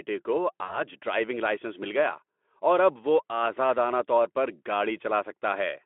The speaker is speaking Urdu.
بیٹے کو آج ڈرائیونگ لائسنس مل گیا اور اب وہ آزادانہ طور پر گاڑی چلا سکتا ہے۔